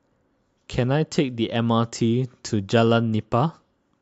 can I take the M R T to Jalan Nipah